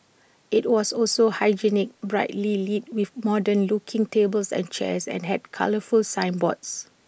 IT was also hygienic brightly lit with modern looking tables and chairs and had colourful signboards